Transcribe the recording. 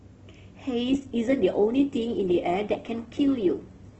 haze isn't the only thing in the air that can kill you